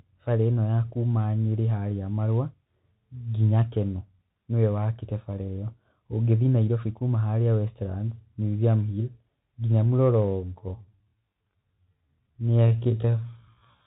bara ĩno ya kũma Nyeri harĩa Marua, nginya Kenol, nĩwe wakire bara ĩyo. Ũngĩthi Nairobi kũma harĩa Westlands, Museum Hill, nginya Mlolongo, nĩakiĩte